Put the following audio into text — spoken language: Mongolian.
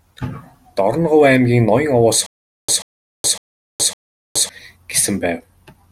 "Дорноговь аймгийн Ноён-Овоо гэсэн байв.